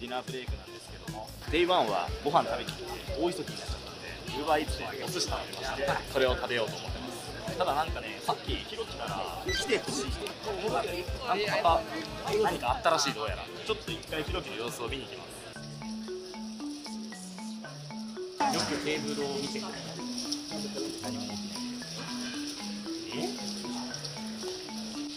ディナーブレイクなんですけどもデイワンはご飯食べに行って大急ぎになっちゃったんで u b e r e a でお寿司食べましてそれを食べようと思ってますただなんかね、さっき拾ったら、来てほしい人なんかまた何かあったらしいどうやら。ちょっと一回ひろきの様子を見に行きます。よくテーブルを見てくれた。何もえ